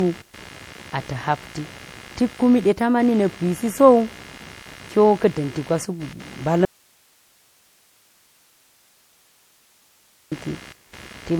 ta mani nik gwisisowu kiwo ka da̱nti gwa suk mbala̱n hwiti tima